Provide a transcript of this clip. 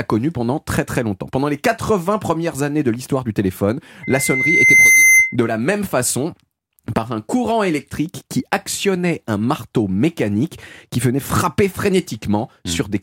a connues pendant très très longtemps. Pendant les 80 premières années de l'histoire du téléphone, la sonnerie était produite de la même façon par un courant électrique qui actionnait un marteau mécanique qui venait frapper frénétiquement hmm. sur des